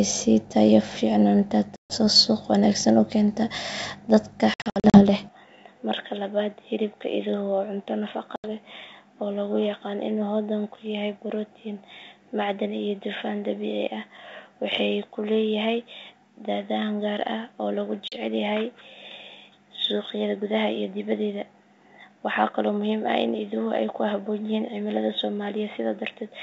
sii tayo fiicnaataa taasoo suuq wanaagsan u keenta dadka xoolaha leh. Marka labaad, hilibka iduhu waa cunto nafaqo leh oo lagu yaqaan inuu hodan ku yahay borotiin, macdan iyo dufan dabiici ah. Waxa uu leeyahay dhadhan gaar ah oo lagu jecel yahay suuqyada gudaha iyo dibedda. Waxaa kaloo muhiim ah in iduhu ay ku habboon yihiin cimilada Soomaaliya, sidaas darteed